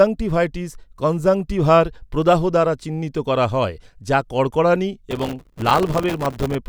conjunctivitis কনজাংক্টিভার প্রদাহ দ্বারা চিহ্নিত করা হয়, যা কড়কড়ানি এবং লালভাবের মাধ্যমে